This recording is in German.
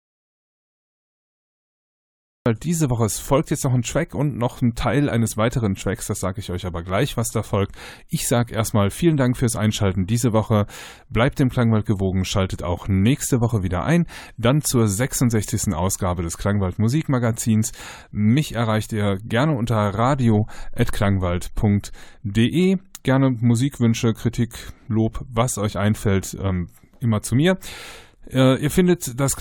Klangwald diese Woche. Es folgt jetzt noch ein Track und noch ein Teil eines weiteren Tracks. Das sage ich euch aber gleich, was da folgt. Ich sage erstmal vielen Dank fürs Einschalten diese Woche. Bleibt dem Klangwald gewogen, schaltet auch nächste Woche wieder ein. Dann zur 66. Ausgabe des Klangwald Musikmagazins. Mich erreicht ihr gerne unter radio.klangwald.de. Gerne Musikwünsche, Kritik, Lob, was euch einfällt, ähm, immer zu mir. Äh, ihr findet das